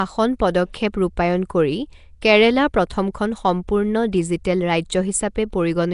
শাসন পদক্ষেপ ৰূপায়ণ কৰি কেৰেলা প্ৰথমখন সম্পূৰ্ণ ডিজিটেল ৰাজ্য হিচাপে পৰিগণিত